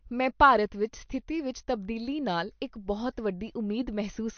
ਮੈਂ ਭਾਰਤ ਵਿੱਚ ਸਥਿਤੀ ਵਿੱਚ ਤਬਦੀਲੀ ਨਾਲ ਇੱਕ ਬਹੁਤ ਵੱਡੀ ਉਮੀਦ ਮਹਿਸੂਸ